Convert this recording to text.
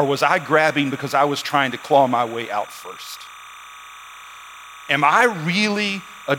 was I grabbing because I was trying to claw my way out first? Am I really a